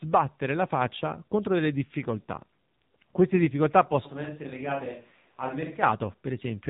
sbattere la faccia contro delle difficoltà. Queste difficoltà possono essere legate al mercato, per esempio.